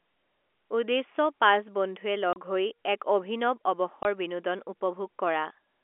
উদ্দেশ্য পাঁচ বন্ধুৱে লগ হৈ এক অভিনৱ অৱসৰ বিনোদন উপভোগ কৰা